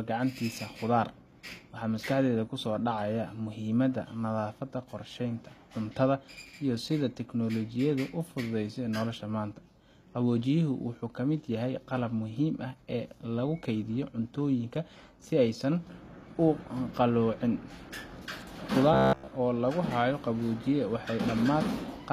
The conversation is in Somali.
gacantisa qudhaar waxaa maskaxdeyda kusodacde muhiimaada nadhafaada qorshenta cuntadha iyo sitha technology u fudhu desa nolosha manta, qawojiyahu wuxuu kamiid yahay qalab muhiim ah ee lagu kedhiyo cuntoyinka si ee u san qalicin, qudhaarta oo lagu hayo qawojiya waxee damaad